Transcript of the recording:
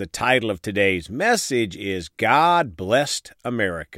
The title of today's message is God Blessed America.